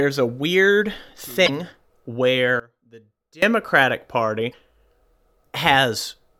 there's a weird thing where the Democratic Party has